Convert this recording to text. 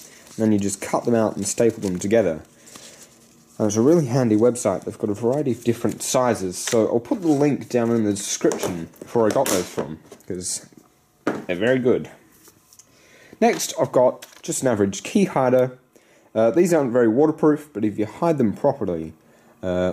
and then you just cut them out and staple them together. It's a really handy website. They've got a variety of different sizes, so I'll put the link down in the description for where I got those from, because they're very good. Next, I've got just an average key hider. Uh, these aren't very waterproof, but if you hide them properly, uh,